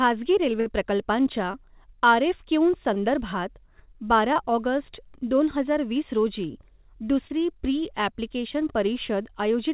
खाजगी रेल्वे प्रकल्पांच्या आरएफक्यूंसंदर्भात बारा ऑगस्ट दोन हजार वीस रोजी दुसरी प्री ऐप्लिकेशन परिषद आयोजित